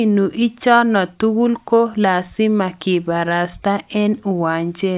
ichano tugul ko lazima kiparasta en uwanjet